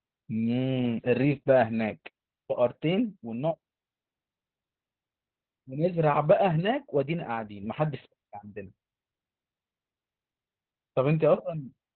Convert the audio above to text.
امم الريف بقى هناك بقرتين ونقعد ونزرع بقى هناك وادينا قاعدين محدش عندنا طب انت اصلا